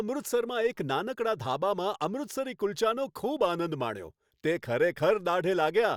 અમૃતસરમાં એક નાનકડા ધાબામાં અમૃતસરી કુલ્ચાનો ખૂબ આનંદ માણ્યો. તે ખરેખર દાઢે લાગ્યા.